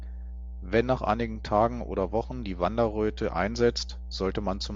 Wenn nach einigen Tagen oder Wochen die Wanderröte einsetzt, sollte man zum